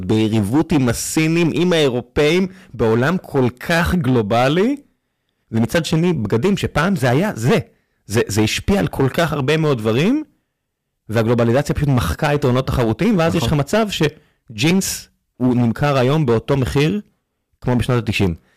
ביריבות עם הסינים, עם האירופאים, בעולם כל כך גלובלי, ומצד שני, בגדים שפעם זה היה זה. זה, זה השפיע על כל כך הרבה מאוד דברים, והגלובליזציה פשוט מחקה יתרונות תחרותיים, ואז נכון. יש לך מצב שג'ינס... הוא נמכר היום באותו מחיר כמו בשנות ה-90.